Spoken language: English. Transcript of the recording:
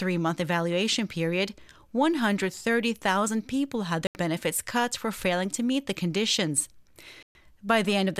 three month evaluation period, 130,000 people had their benefits cut for failing to meet the conditions. By the end of the